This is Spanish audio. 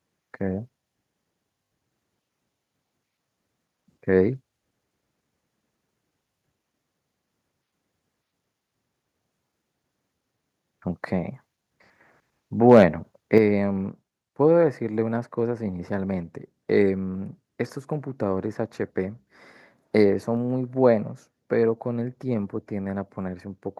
Ok, ok, ok. Bueno, em, puedo decirle unas cosas inicialmente. Em, estos computadores HP. eh, son muy buenos, pero con el tiempo tienden a ponerse un poco